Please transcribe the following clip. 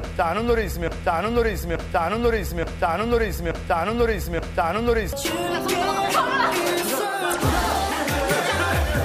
거야 자 아는 노래 있으면 손 떠나.